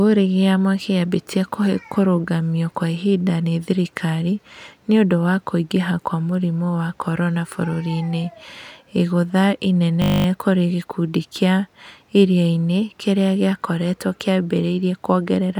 rigi ya Mwaki yambĩte kũrũgamio kwa kahinda nĩ thirikari nĩũndũ wa kũĩngiha kwa mũrimũ wa korona bũrũriinĩ, igũtha inene kũrĩ gikundi kĩa Iriainĩ kĩrĩa gĩakoretwo kĩambĩrĩa kũongerera